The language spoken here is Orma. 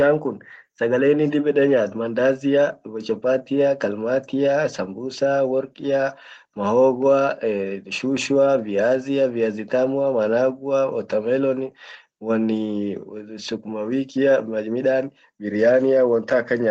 kun sagale innin dib ede nyaat mandazia, chapatia, kalmatia, sambusa, worqia, mahogoa